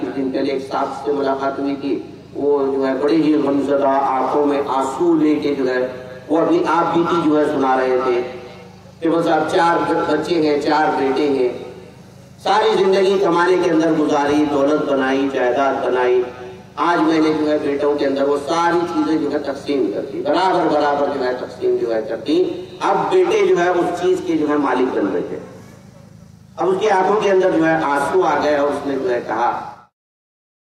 कुछ दिन पहले एक साथ से मुलाकात हुई थी वो जो है बड़े ही गमजदा आंखों में आंसू लेके जो है वो अभी आप बीती जो है सुना रहे थे कि बस आप चार बच्चे हैं चार बेटे हैं सारी जिंदगी कमाने के अंदर गुजारी दौलत बनाई जायदाद बनाई आज मैंने जो है बेटों के अंदर वो सारी चीज़ें जो है तकसीम कर दी बराबर बराबर जो है तकसीम जो है कर दी अब बेटे जो है उस चीज़ के जो है मालिक बन रहे थे अब उसकी आंखों के अंदर जो है आंसू आ गए और उसने जो है कहा कि अब मुझको जो